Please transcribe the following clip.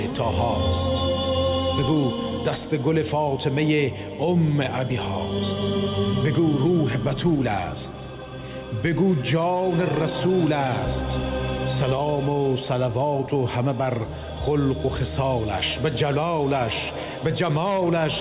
تاهاست بگو دست گل فاطمه ام ابی هاست بگو روح بطول است بگو جان رسول است سلام و سلوات و همه بر خلق و خصالش به جلالش به جمالش